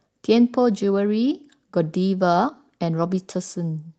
Tianpo Jewellery Godiva and Robitussin